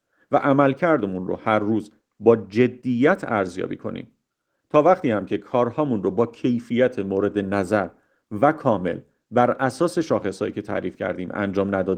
و عملکردمون رو هر روز با جدیت ارزیابی کنیم تا وقتی هم که کارهامون رو با کیفیت مورد نظر و کامل بر اساس شاخصهایی که تعریف کردیم انجام